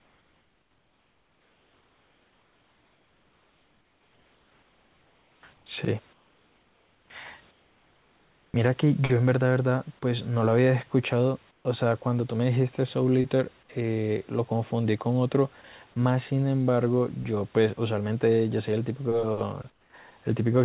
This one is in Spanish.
sí. Mira que yo en verdad, verdad, pues no lo había escuchado. O sea, cuando tú me dijiste Soul Eater, eh, lo confundí con otro. Más sin embargo, yo pues usualmente yo soy el típico, el típico